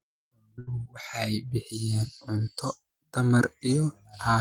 Xooluhu waxay bixiyaan cunto tamar iyo